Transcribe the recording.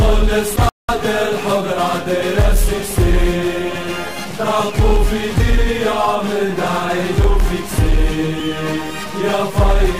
نسعد الحب رعد السكسين تعطوا في دي عمل نعيد في كسين يا فاي